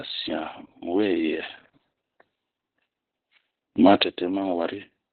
A sian un we yɛɛ matete ma un wari.